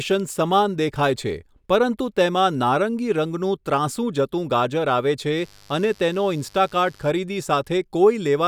સમાન દેખાય છે પરંતુ તેમાં નારંગી રંગનું ત્રાંસું જતું ગાજર આવે છે અને તેનો ઇન્સ્ટાકાર્ટ ખરીદી સાથે કોઈ લેવા